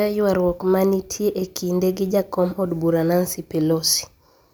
ywaruok ma nitie e kinde gi jakom od bura Nancy Pelosi